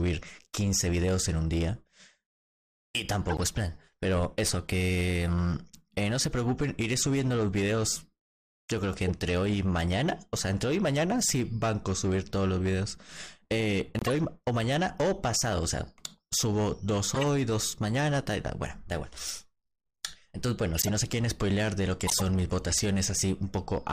subir 15 videos en un día. Y tampoco es plan. Pero eso, que mm, eh, no se preocupen, iré subiendo los videos. Yo creo que entre hoy y mañana. O sea, entre hoy y mañana sí banco subir todos los videos. Eh, entre hoy o mañana o pasado. O sea, subo dos hoy, dos mañana, Bueno, da igual. Entonces, bueno, si no se quieren spoilear de lo que son mis votaciones, así un poco